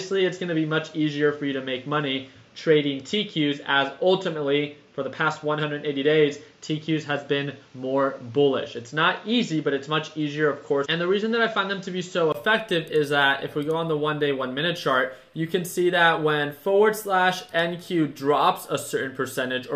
it's gonna be much easier for you to make money trading TQs as ultimately for the past 180 days, TQs has been more bullish. It's not easy, but it's much easier, of course. And the reason that I find them to be so effective is that if we go on the one day, one minute chart, you can see that when forward slash NQ drops a certain percentage or